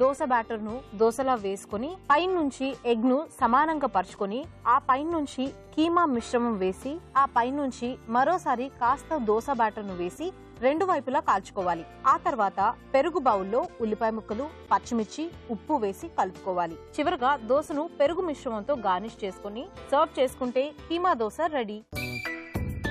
dosa batter ను దోశలా వేసుకుని పైన నుంచి ఎగ్ ను సమానంగా పరుచుకొని ఆ పైన నుంచి కీమా మిశ్రమం వేసి ఆ పైనుంచి మరోసారి కాస్త దోశ బ్యాటర్ కారాన్ని వేసి రెండు వైపులా కాల్చుకోవాలి ఆ తర్వాత పెరుగు బౌల్లో ఉల్లిపాయ ముక్కలు పచ్చిమిర్చి ఉప్పు వేసి కలుపుకోవాలి చివరగా దోశను పెరుగు మిశ్రమంతో గార్నిష్ చేసుకుని సర్వ్ చేసుకుంటే కీమా దోశ రెడీ